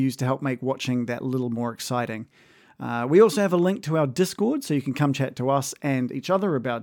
use to help make watching that little more exciting. Uh, we also have a link to our Discord, so you can come chat to us and each other about